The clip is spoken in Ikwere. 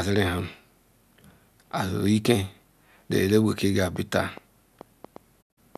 dazon nala bake jiri betal